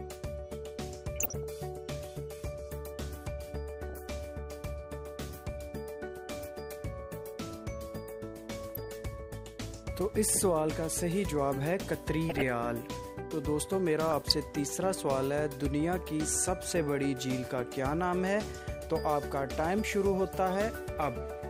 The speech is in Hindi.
तो इस सवाल का सही जवाब है कतरी रियाल तो दोस्तों मेरा आपसे तीसरा सवाल है दुनिया की सबसे बड़ी झील का क्या नाम है तो आपका टाइम शुरू होता है अब